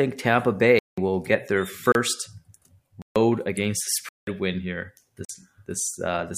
think Tampa Bay will get their first road against the spread win here this this uh, this